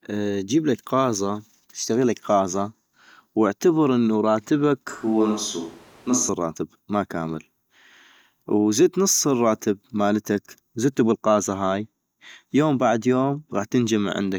جيبلك قازه اشتغيلك قازه وتعتبر انو راتبك هو نصو نص الراتب ما كامل وزت نص الراتب مالتك زتو بالقازه هاي ، يوم بعد يوم غاح تنجمع عندك